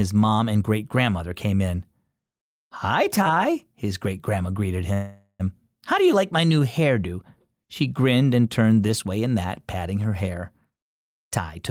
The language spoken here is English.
his mom and great grandmother came in. Hi, Ty, his great grandma greeted him. How do you like my new hairdo? She grinned and turned this way and that, patting her hair. Ty took